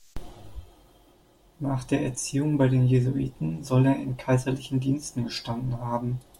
Nach der Erziehung bei den Jesuiten soll er in kaiserlichen Diensten gestanden haben.